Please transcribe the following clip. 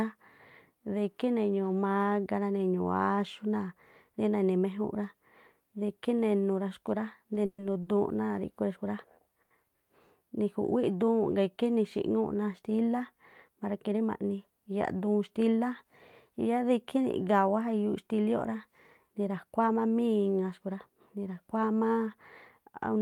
rá, de ikhí ne̱ñu̱u̱ mágá, ne̱ñu̱u̱ áxú náa̱ rí ne̱ni̱ méjúnꞌ rá, de ikhí ne̱nu̱ xkhu̱ rá, ne̱nu̱ duwuu̱n náa̱ ríꞌkhu̱ xku rá, niju̱ꞌwíꞌ duwuu̱n ngaa̱ ikhí nixi̱ꞌŋúu̱ꞌ náa̱ xtílá para que ri ma̱ꞌni yaꞌduun xtílá, yáá deikhí niga̱a̱ wá ja̱yuu̱ xtílió rá, nira̱khuáá má míŋa̱,